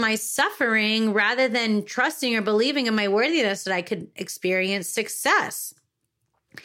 my suffering rather than trusting or believing in my worthiness that I could experience success.